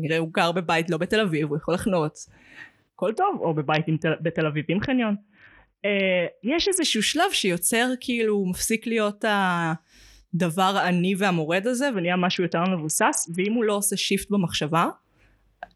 כנראה הוא גר בבית לא בתל אביב, הוא יכול לחנות. הכל טוב, או בבית תל, בתל אביב עם חניון. אה, יש איזשהו שלב שיוצר כאילו, הוא מפסיק להיות הדבר העני והמורד הזה ונהיה משהו יותר מבוסס, ואם הוא לא עושה שיפט במחשבה,